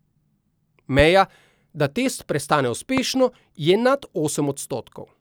Meja, da test prestane uspešno, je nad osem odstotkov.